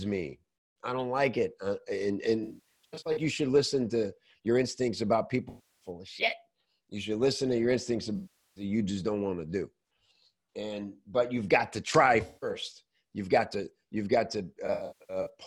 me. I don't like it. Uh, and, and just like you should listen to your instincts about people full of shit, you should listen to your instincts you just don't want to do and but you've got to try first you've got to you've got to uh, uh,